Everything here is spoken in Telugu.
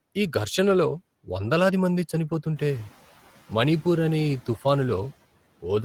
ఈ ఘర్షణలో వందలాది మంది చనిపోతుంటే, మణిపూర్ అనే ఈ తుఫానులో